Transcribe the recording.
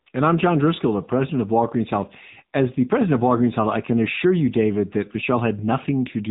And I'm John Driscoll, the president of Walgreens Health. As the president of Walgreens Health, I can assure you, David, that Michelle had nothing to